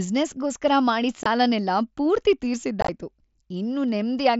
ಬಿಸ್ನೆಸ್‌ಗೋಸ್ಕರ ಮಾಡಿದ್‌ ಸಾಲನೆಲ್ಲ ಪೂರ್ತಿ ತೀರ್ಸಿದ್ದಾಯ್ತು, ಇನ್ನು ನೆಮ್ದಿಯಾಗಿರ್ಬೋದು.